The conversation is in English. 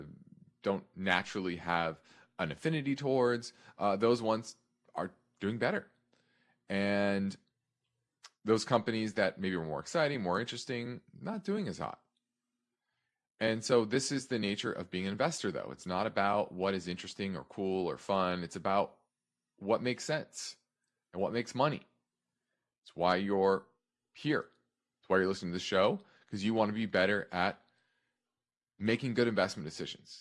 don't naturally have an affinity towards uh, those ones are doing better and those companies that maybe were more exciting, more interesting, not doing as hot. And so this is the nature of being an investor, though. It's not about what is interesting or cool or fun. It's about what makes sense and what makes money. It's why you're here. It's why you're listening to the show, because you want to be better at making good investment decisions.